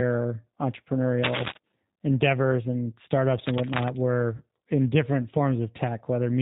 prior entrepreneurial endeavors and startups and whatnot were in different forms of tech, whether